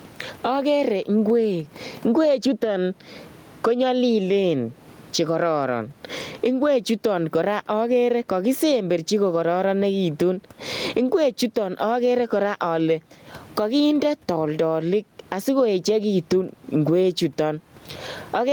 akere ikwek, ikwek chuton ko nyalilen che kororon ikwek chuto akere kora ale kakisemberji kokororenitu ikwech chuton akere kora ale kakinde toltolik asi koe chekitu ikwek chuton